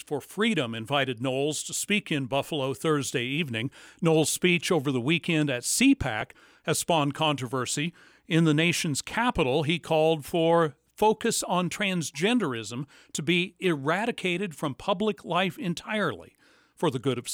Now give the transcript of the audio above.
for Freedom invited Knowles to speak in Buffalo Thursday evening. Knowles' speech over the weekend at CPAC has spawned controversy. In the nation's capital, he called for focus on transgenderism to be eradicated from public life entirely for the good of